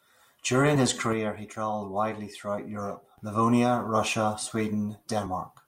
During his career, he travelled widely throughout Europe - Livonia, Russia, Sweden, Denmark.